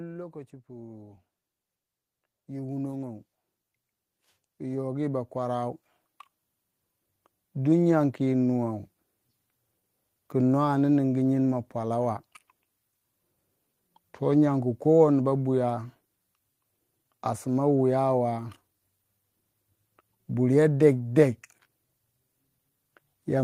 Dul lokaci pu yi wunongo yi yogi bakwarau. Duk nyangu ku yi nuwa kun nor andu ningu nyim ma pwala wa to nyangu kowon babu ya a sma wuya wa burye ded deg yamba